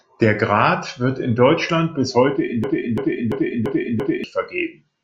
Der Grad wird in Deutschland bis heute in vergeben.